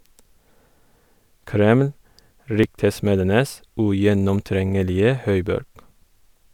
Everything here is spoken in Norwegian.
Kreml - ryktesmedenes ugjennomtrengelige høyborg.